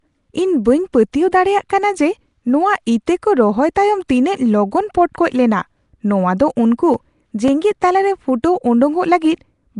ᱤᱧ ᱵᱟᱹᱧ ᱯᱟᱹᱛᱭᱟᱹᱣ ᱫᱟᱲᱮᱭᱟᱜ ᱠᱟᱱᱟ ᱡᱮ ᱱᱚᱶᱟ ᱤᱛᱟᱹ ᱠᱚ ᱨᱚᱦᱚᱭ ᱛᱟᱭᱚᱢ ᱛᱤᱱᱟᱹᱜ ᱞᱚᱜᱚᱱ ᱯᱚᱴᱠᱚᱡ ᱞᱮᱱᱟ ᱾ ᱱᱚᱶᱟ ᱫᱚ ᱩᱱᱠᱩ ᱡᱮᱜᱮᱫ ᱛᱟᱞᱟᱨᱮ ᱯᱷᱩᱴᱟᱹᱣ ᱳᱰᱳᱠᱚᱜ ᱞᱟᱹᱜᱤᱫ